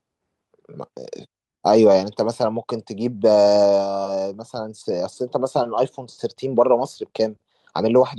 ايوه يعني انت مثلا ممكن تجيب آه، مثلا س- اصل انت مثلا ايفون 13 بره مصر بكام عامل له